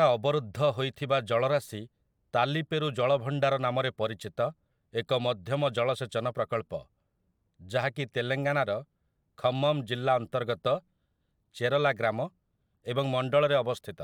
ଅବରୁଦ୍ଧ ହୋଇଥିବା ଜଳରାଶି ତାଲିପେରୁ ଜଳଭଣ୍ଡାର ନାମରେ ପରିଚିତ ଏକ ମଧ୍ୟମ ଜଳସେଚନ ପ୍ରକଳ୍ପ, ଯାହା କି ତେଲଙ୍ଗାନାର ଖମ୍ମମ ଜିଲ୍ଲା ଅନ୍ତର୍ଗତ ଚେରଲା ଗ୍ରାମ ଏବଂ ମଣ୍ଡଳରେ ଅବସ୍ଥିତ ।